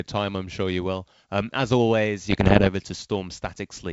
time. I'm sure you will. Um, as always, you can head over to stormstaticsleep.com